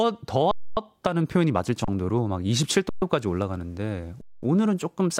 더웠다는 표현이 맞을 정도로 막 27도까지 올라가는데 오늘은 조금